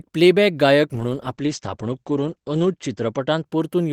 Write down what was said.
playback गायक म्हणून आपली स्थापणूक करून अनूज चित्रपटांत परतून